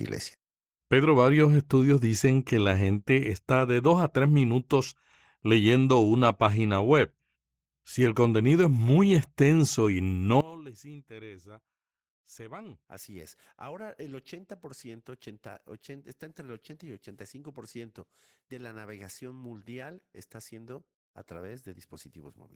iglesias. Pedro, varios estudios dicen que la gente está de dos a tres minutos leyendo una página web. Si el contenido es muy extenso y no les interesa, se van. Así es. Ahora el 80%, 80, 80 está entre el 80 y 85% de la navegación mundial está siendo a través de dispositivos